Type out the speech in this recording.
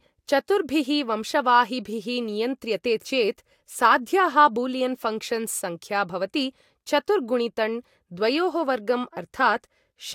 चतुर्भिः वंशवाहिभिः नियन्त्र्यते चेत्, साध्याः बूलियन् फङ्क्षन्स् सङ्ख्या भवति चतुर्गुणितण् द्वयोः वर्गं अर्थात्